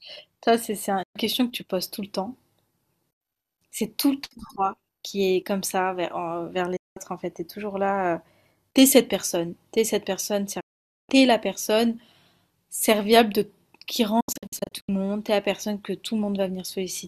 Ça, c'est c'est un- question que tu poses tout le temps. C'est tout le temps toi qui est comme ça vers, en- vers les autres, en fait. T'es toujours là. euh, T'es cette personne. T'es cette personne T'es la personne serviable de... qui rend service à tout le monde. T'es la personne que tout le monde va venir solliciter,